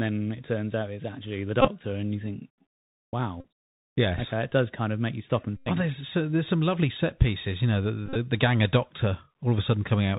then it turns out it's actually the doctor, and you think, "Wow, Yes. Okay, it does kind of make you stop and Oh, there's so there's some lovely set pieces. You know, the, the, the gang a doctor all of a sudden coming out